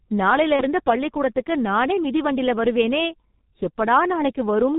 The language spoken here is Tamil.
நாளைல இருந்து பள்ளிக்கூடத்துக்கு நானே மிதிவண்டில வருவேனே. எப்படா நாளைக்கு வரும்னு